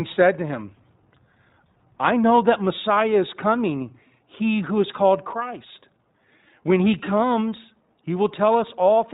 said to him, I know that Messiah is coming, he who is called Christ. When he comes, he will tell us all